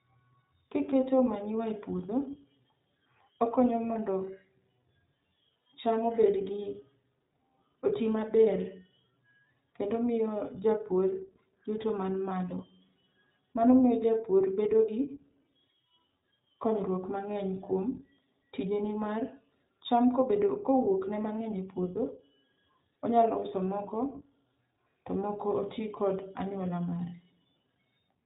Kiketo manyiwa e puodho, okonyo mondo cham obedgi oti maber kendo miyo japur yuto man malo, mano miyo japur bedo gi konyruok mang'eny kuom tijene mar cham kowuokne mang'eny e puodho onyalo uso moko to moko oti kod anyuola mare.